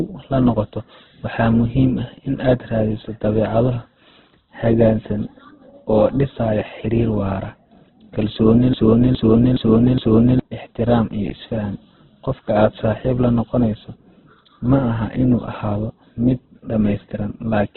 la noqoto, waxaa muhiim ah in aad raadiso dabeecado hagaagsan oo dhisaya xiriir waara, kalsooni ixtiraam iyo isfaham. Qofka aad saaxiib la noqonayso ma aha inuu ahaado mid dhammeystiran, laakiin